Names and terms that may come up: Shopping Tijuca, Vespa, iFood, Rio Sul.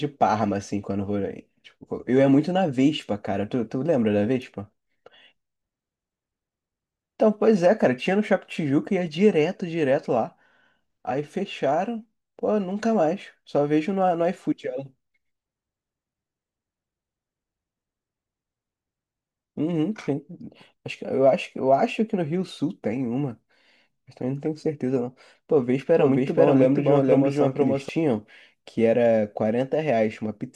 de Parma, assim, quando eu vou aí. Tipo, eu ia muito na Vespa, cara. Tu, tu lembra da Vespa? Então, pois é, cara. Tinha no Shopping Tijuca e ia direto, direto lá. Aí fecharam. Pô, nunca mais. Só vejo no, no iFood ela. Uhum, sim. Acho que, eu acho, que- eu acho que no Rio Sul tem uma. Mas também não tenho certeza, não. Pô, Vespa era muito bom. Eu lembro de uma promoção que eles tinham, que era 40 reais, uma pizza